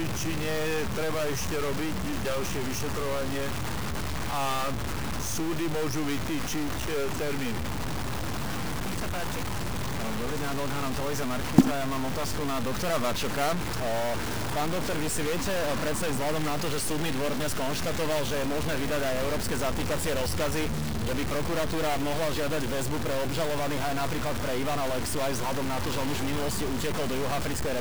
či nie treba ešte robiť ďalšie vyšetrovanie a súdy môžu vytýčiť e, termíny páči. Dobrý deň, Adelka, nám televízia Markiza. Ja mám otázku na doktora Vačoka. Pán doktor, vy si viete e, predstaviť vzhľadom na to, že súdny dvor dnes konštatoval, že je možné vydať aj európske zatýkacie rozkazy, že by prokuratúra mohla žiadať väzbu pre obžalovaných aj napríklad pre Ivana Lexu, aj vzhľadom na to, že on už v minulosti utekol do Juhafrickej